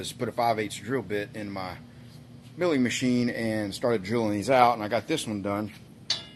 put a 5 8 drill bit in my milling machine and started drilling these out and I got this one done.